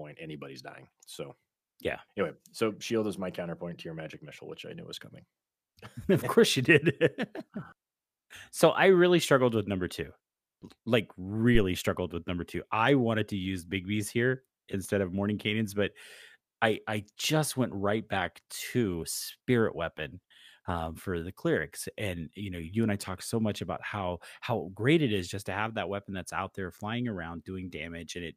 point anybody's dying so yeah anyway so shield is my counterpoint to your magic missile which i knew was coming of course you did So I really struggled with number two. Like really struggled with number two. I wanted to use Bigby's here instead of Mordenkainen's, but I I just went right back to Spirit Weapon um, for the clerics. And you know, you and I talk so much about how how great it is just to have that weapon that's out there flying around doing damage, and it